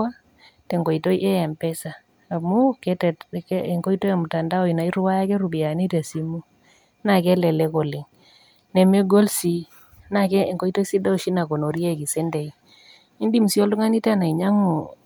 te nkoitoi e mpesa, ee enkoitoi emtandao na iriwaki ake ropiyiani tebsimu nakelelek oleng nemegol sii naa enkoitoi sidai oshi ,indim si oltungani tena ainyangu